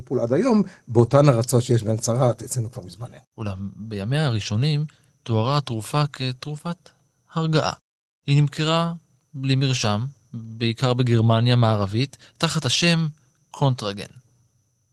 בטיפול עד היום, באותן ארצות שיש בהן צרעת, אצלנו כבר מזמן אין. אולם בימיה הראשונים תוארה התרופה כתרופת הרגעה. היא נמכרה בלי מרשם, בעיקר בגרמניה המערבית, תחת השם קונטרגן.